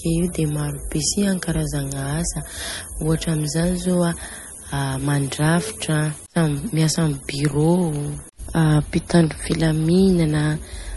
akegny io de maro be si ankarazagna asa, ohatra amizany zô a, mandrafitra an, miasa amin'ny birô, a mpitandro filaminana